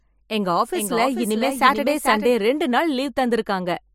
எங்க ஆபீஸ்ல இனிமே சாட்டர்டே சண்டே ரெண்டு நாள் லீவ் தந்து இருக்காங்க.